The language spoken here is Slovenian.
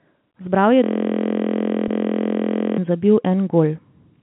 Zbral je in zabil en gol.